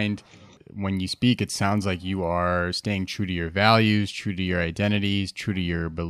When you speak, it sounds like you are staying true to your values, true to your identities, true to your